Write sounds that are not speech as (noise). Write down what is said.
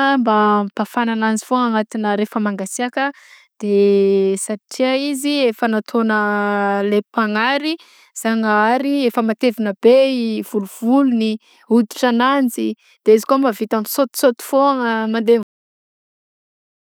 mba hampafana ananzy foagna agnatina rehefa mangasiàka de (hesitation) satria izy efa nataogna le mpagnary- zagnahary efa matevina be i volovolony; hoditra ananjy de izy kô mavita misôtisôty foagna mandeha